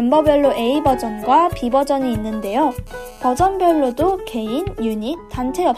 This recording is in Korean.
멤버별로 A 버전과 B 버전이 있는데요. 버전별로도 개인, 유닛, 단체